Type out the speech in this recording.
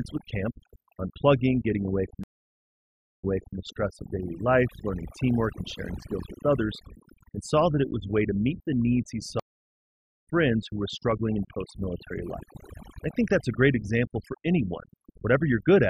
with camp, unplugging, getting away from the stress of daily life, learning teamwork, and sharing skills with others, and saw that it was a way to meet the needs he saw friends who were struggling in post military life. I think that's a great example for anyone. Whatever you're good